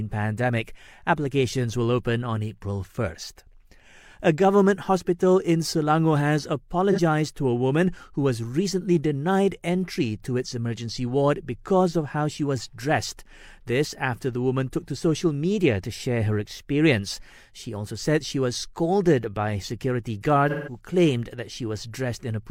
pandemic. Applications will open on April 1st. A government hospital in Selangor has apologized to a woman who was recently denied entry to its emergency ward because of how she was dressed. This after the woman took to social media to share her experience. She also said she was scolded by security guards claimed that she was dressed